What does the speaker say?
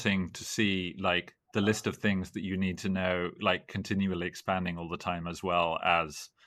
to see like the list of things that you need to know, like continually expanding all the time, as well as